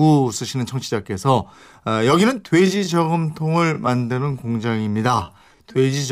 쓰시는 청취자께서 어, 여기는 돼지 저금통을 만드는 공장입니다. 돼지